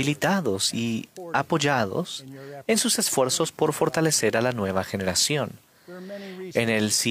habilitados y apoyados en sus esfuerzos por fortalecer a la nueva generación. En el